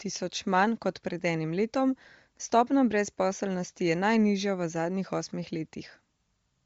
tisoč manj kot pred enim letom, stopnja brezposelnosti je najnižja v zadnjih osmih letih.